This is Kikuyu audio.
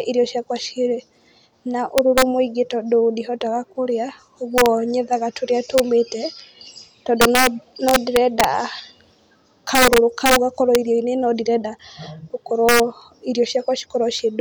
irio ciakwa ciĩna ũrũrũ mũingĩ tondũ ndihotaga kũrĩa. Ũguo nyethaga tũrĩa tũmĩte tondu no ndĩrenda kaũrũrũ kau gakorwo irio-inĩ, no ndirenda gũkorwo irio ciakwa cikorwo ciĩ